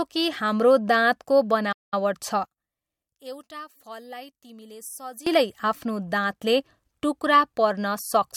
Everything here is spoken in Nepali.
कि हाम्रो दाँतको बनावट छ, एउटा फललाई तिमीले सजिलै आफ्नो दाँतले टुक्रा पर्न सक्छौ।